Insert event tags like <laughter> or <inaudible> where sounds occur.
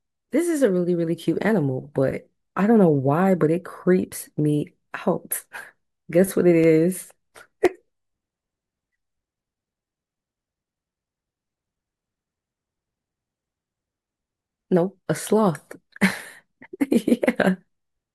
this is a really, really cute animal, but I don't know why, but it creeps me out. <laughs> Guess what it is? Nope, a sloth. <laughs> Yeah.